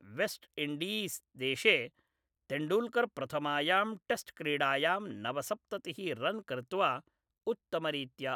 waste इन्डीस्देशे तेण्डूल्कर् प्रथमायां टेस्ट्क्रीडायां नवसप्ततिः रन् कृत्वा उत्तमरीत्या